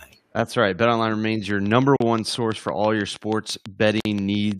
That's right. online remains your number one source for all your sports betting needs